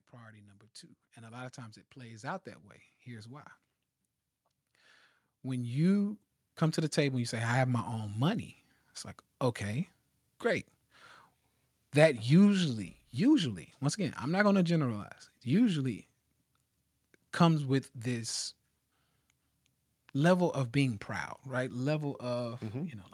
priority number two. And a lot of times it plays out that way. Here's why. When you come to the table and you say, I have my own money, it's like, okay, great. That usually, usually, once again, I'm not going to generalize, usually comes with this level of being proud, right? Level of, mm-hmm. you know,